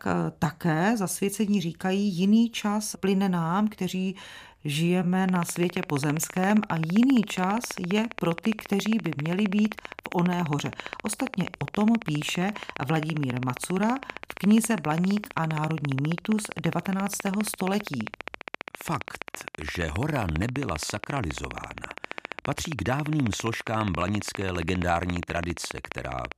eh, také zasvěcení říkají, jiný čas plyne nám, kteří žijeme na světě pozemském a jiný čas je pro ty, kteří by měli být v oné hoře. Ostatně o tom píše Vladimír Macura v knize Blaník a národní mýtus 19. století. Fakt, že hora nebyla sakralizována – patří k dávným složkám blanické legendární tradice, která